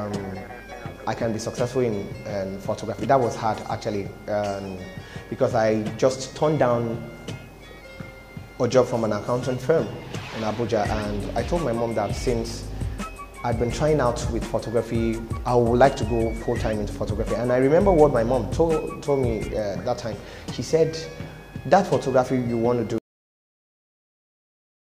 I can be successful in um, photography. That was hard actually um, because I just turned down a job from an accountant firm in Abuja and I told my mom that since i have been trying out with photography, I would like to go full-time into photography and I remember what my mom told, told me uh, that time. She said that photography you want to